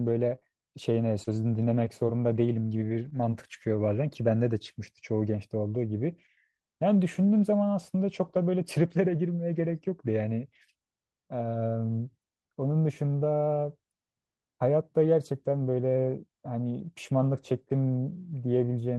böyle şeyine sözünü dinlemek zorunda değilim gibi bir mantık çıkıyor bazen ki bende de çıkmıştı çoğu gençte olduğu gibi. Yani düşündüğüm zaman aslında çok da böyle triplere girmeye gerek yoktu yani. Eee, onun dışında Hayatta gerçekten böyle hani pişmanlık çektim diyebileceğim